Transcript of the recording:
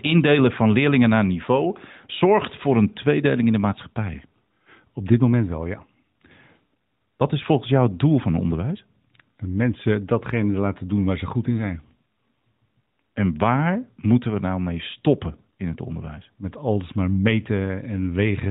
indelen van leerlingen naar niveau zorgt voor een tweedeling in de maatschappij. Op dit moment wel, ja. Wat is volgens jou het doel van onderwijs? Mensen datgene laten doen waar ze goed in zijn. En waar moeten we nou mee stoppen in het onderwijs? Met alles maar meten en wegen,